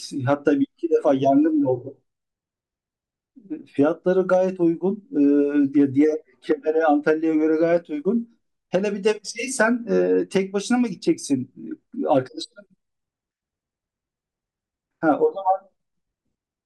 hatta bir iki defa yangın da oldu. E, Fiyatları gayet uygun. E, diğer diğer ülkelere Antalya'ya göre gayet uygun. Hele bir de şey sen e, tek başına mı gideceksin E, arkadaşlar? Ha, o zaman